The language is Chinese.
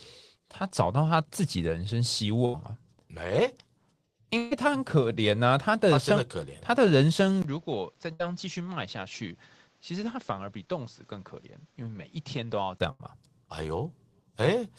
她找到她自己的人生希望啊？没，因为她很可怜呐，她的生可怜，她的人生如果再这样继续卖下去，其实她反而比冻死更可怜，因为每一天都要这样嘛。哎呦，哎，